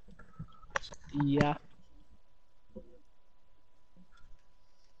Yeah.